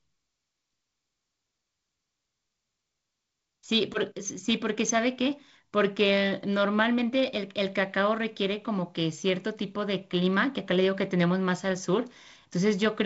Sí, por- sí, porque ¿sabe qué? Porque normalmente el, el cacao requiere como que cierto tipo de clima, que acá le digo que tenemos más al sur. Entonces yo